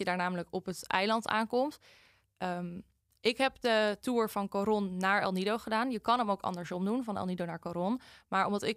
je daar namelijk op het eiland aankomt. ik heb de tour van Coron naar El Nido gedaan. Je kan hem ook andersom doen, van El Nido naar Coron. Maar omdat ik